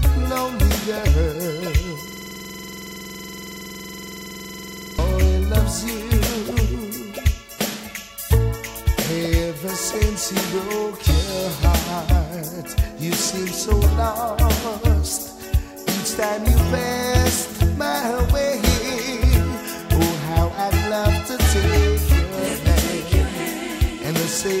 boy loves you? Ever since he broke your heart, you seem so lost. Each time you passed my way, oh, how I'd love to take your, hand, take your hand and I say,